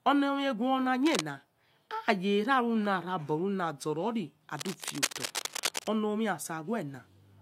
onomi ewo na niena asawe na